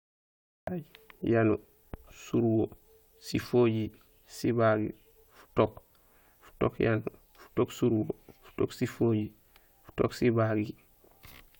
épiin gusilay: yanuur, surubo, sifojiir, sibagiir, futook, futokk niyanuur, futook surubo, futook sifojiir, futokk sibagiir,